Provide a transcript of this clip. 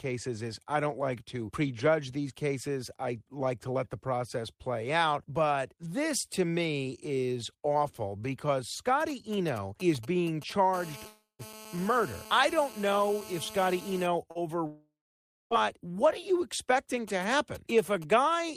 cases is I don't like to prejudge these cases. I like to let the process play out. But this to me is awful because Scotty Eno is being charged with murder. I don't know if Scotty Eno overreacted, but what are you expecting to happen? If a guy